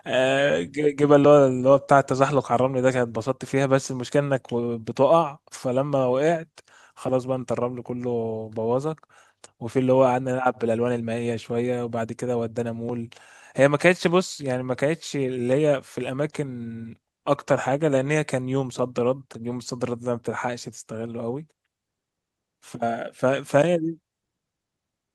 آه، ج- جبل اللي هو اللي هو بتاع التزحلق على الرمل ده كانت اتبسطت فيها بس المشكله انك و- بتقع فلما وقعت خلاص بقى انت الرمل كله بوظك وفي اللي هو قعدنا نلعب بالالوان المائيه شويه وبعد كده ودانا مول هي ما كانتش بص يعني ما كانتش اللي هي في الاماكن اكتر حاجه لان هي كان يوم صد رد اليوم الصد رد ده ما بتلحقش تستغله قوي ف... ف... فهي